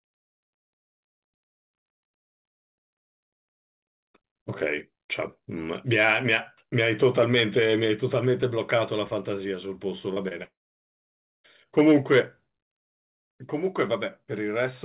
Ok, cioè, mm, mi ha- mi ha- mi hai totalmente, mi hai totalmente bloccato la fantasia sul posto, va bene, Comunque, comunque, vabbè, per il resto